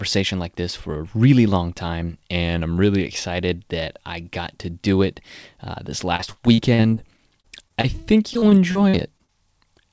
conversation like this for a really long time, and I'm really excited that I got to do it uh, this last weekend. I think you'll enjoy it.